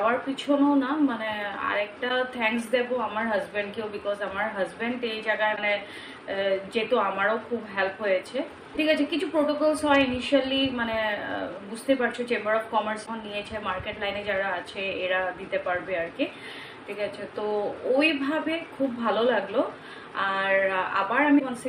যাওয়ার পিছনেও না মানে আরেকটা থ্যাংকস দেব আমার হাজব্যান্ডকেও বিকজ আমার হাজব্যান্ড এই জায়গায় মানে যেহেতু আমারও খুব হেল্প হয়েছে ঠিক আছে কিছু প্রোটোকলস হয় ইনিশিয়ালি মানে বুঝতে পারছো চেম্বার অফ কমার্সে যখন নিয়েছে মার্কেট লাইনে যারা আছে এরা দিতে পারবে আর কি ঠিক আছে তো ওইভাবে খুব ভালো লাগলো আর আবার আমি ওয়ান্স